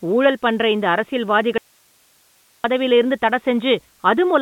ஊழல் பண்ற இந்த அரசியல்வாதிகள பதவியில இருந்து தடசெஞ்சு அது